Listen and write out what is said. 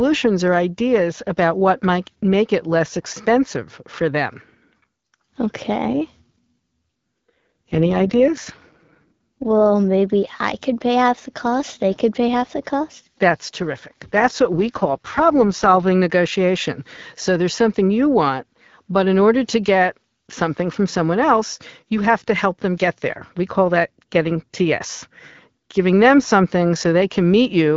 solutions or ideas about what might make it less expensive for them? Okay. Any ideas? Well, maybe I could pay half the cost, they could pay half the cost. That's terrific. That's what we call problem solving negotiation. So there's something you want, but in order to get something from someone else, you have to help them get there. We call that getting to yes giving them something so they can meet you